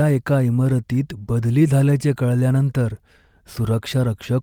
एका इमारतीत बदली झाल्याचे कळल्यानंतर सुरक्षा रक्षक